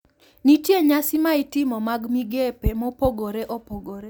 Nitie nyasi ma itimo mag migepe mopogore opogore